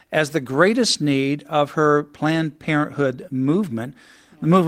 as the greatest need of her Planned Parenthood movement. The movement